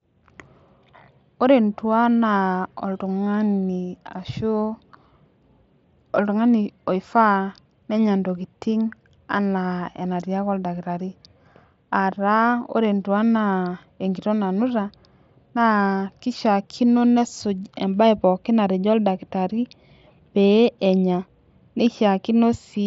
Ore entua naa oltung'ani ashu oltungani oifaa nenya intokiting anaa enatiaka oldakitari ataa ore entua naa enkitok nanuta naa kishakino nesuj embaye pookin natejo oldakitari pee enya neishiakino